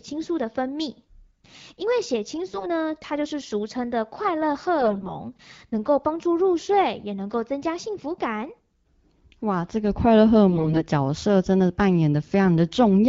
清素的分泌。因为血清素呢，它就是俗称的快乐荷尔蒙，能够帮助入睡，也能够增加幸福感。哇，这个快乐荷尔蒙的角色真的扮演的非常的重